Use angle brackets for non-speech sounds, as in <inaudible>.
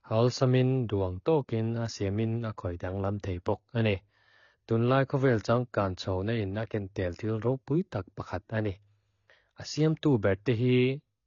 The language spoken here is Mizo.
Halsa min duang tokin a siam min akhoi dang lam theipok ani. Tun lai kovel tsang kan tsao na ina ken tel til ropui tak pakat ani. <hesitation> A siam tubert tehi